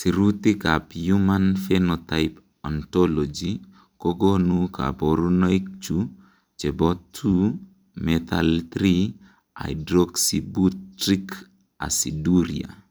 Sirutikab Human Phenotype Ontology kokonu koborunoikchu chebo 2 methyl 3 hydroxybutyric aciduria.